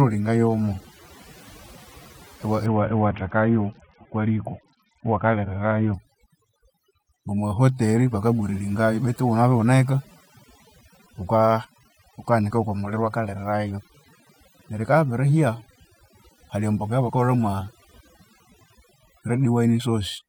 wabirolinga yomo iwa- iwathekayo okwa liko iwakalhirirayo. Omwa hoteri baka grillingayo betu wukabya iwune eka wuka wukahanika yokwamulhiro iwakalhirirayo. Neryu yikabya yabirihya, hali emboka eyabakahulhamwa red wine sauce